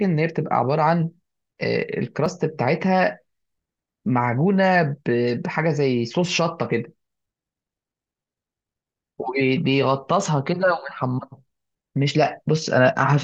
ان هي بتبقى عباره عن آه، الكراست بتاعتها معجونه ب- بحاجه زي صوص شطه كده وبيغطسها كده ويحمرها مش لا بص انا هف-